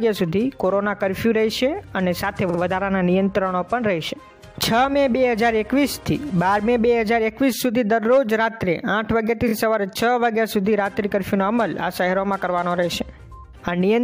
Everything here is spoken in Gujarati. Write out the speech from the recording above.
વાગ્યા સુધી કોરોના કર્ફ્યુ રહેશે અને સાથે વધારાના નિયંત્રણો પણ રહેશે છ મે બે હજાર એકવીસથી બાર મે બે હજાર એકવીસ સુધી દરરોજ રાત્રે આઠ વાગ્યાથી સવારે છ વાગ્યા સુધી રાત્રિ કરફ્યુનો અમલ આ શહેરોમાં કરવાનો રહેશે આ